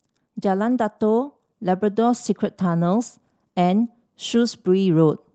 Jalan Datoh Labrador Secret Tunnels and Shrewsbury Road